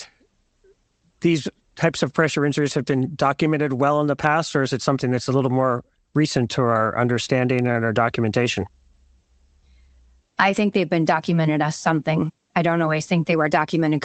these types of pressure injuries have been documented well in the past, or is it something that's a little more recent to our understanding and our documentation? I think they've been documented as something. I don't always think they were documented